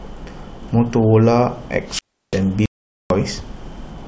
Motorola Acwell and Choice